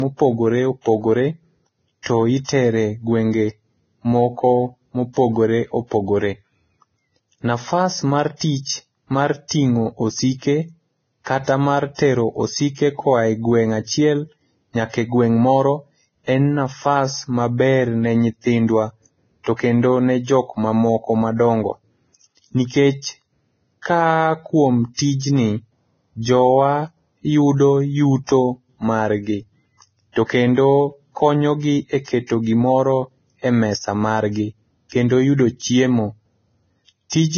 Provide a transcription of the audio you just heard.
opogore opogore to itere gwenge moko ma opogore opogore. Nafas mar tich mar ting'o osike, kata mar tero osike ka oae gweng' achiel nyala e gweng' moro, en nafas maber ne nyithindwa, kendo ne jok ma moko madongo. Nikech kaa kuom tijni, jowa yudo yuto margi. To kendo konyo gi e keto gimoro e mesa margi. Kendo yudo chiemo.